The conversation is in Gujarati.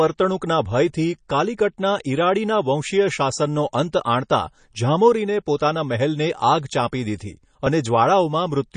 વર્તણૂકના ભયથી, કાલિકટના ઇરાડીના વંશીય શાસનનો અંત આણતા ઝામોરીને પોતાના મહેલને આગ ચાંપી દીધી અને જ્વાળાઓમાં મૃત્યુ